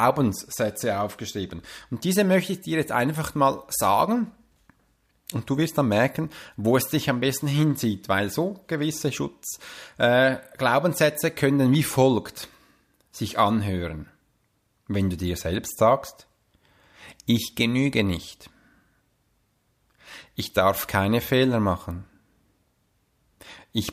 Glaubenssätze aufgeschrieben. Und diese möchte ich dir jetzt einfach mal sagen. Und du wirst dann merken, wo es dich am besten hinzieht, weil so gewisse Schutz, äh, Glaubenssätze können wie folgt sich anhören. Wenn du dir selbst sagst, ich genüge nicht. Ich darf keine Fehler machen. Ich